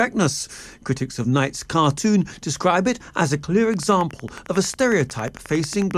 correctness. Critics of Knight's cartoon describe it as a clear example of a stereotype facing